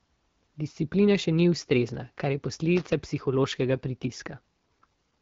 Disciplina še ni ustrezna, kar je posledica psihološkega pritiska.